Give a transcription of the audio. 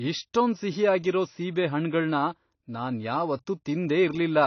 ಇಷ್ಟೊಂದ್ ಸಿಹಿಯಾಗಿರೋ ಸೀಬೆ ಹಣ್ಣ್ಗಳ್ನ ನಾನ್ ಯಾವತ್ತೂ ತಿಂದೇ ಇರ್ಲಿಲ್ಲ!